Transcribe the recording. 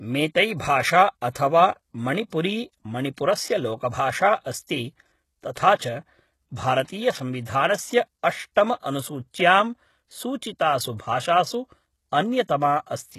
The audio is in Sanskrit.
मैतैभाषा अथवा मणिपुरी मणिपुरस्य लोकभाषा अस्ति तथा च भारतीयसंविधानस्य अष्टम अनुसूच्यां सूचितासु भाषासु अन्यतमा अस्ति।